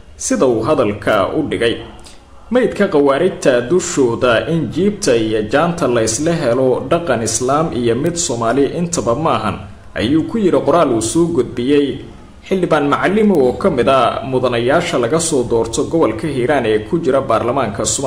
sida uu hadalka u dhigay maydka khawaarijta dushooda in jiibta iyo jaanta laysla helo dhaqan islaam iyo mid soomaali intaba maahan ayuu ku yidhi qoraal uu soo gudbiyey xildhibaan macalimo oo ka mid a ah mudanayaasha laga soo doorto gobolka hiiraan ee ku jira baarlamaanka